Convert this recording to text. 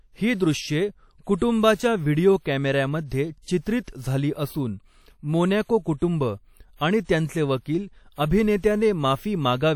ही दृश्ये कुटुंबाच्या व्हिडिओ कॅमेऱ्यामध्ये चित्रीत झाली असून, मोनॅको कुटुंब आणि त्यांचे वकील अभिनेत्याने माफी मागावी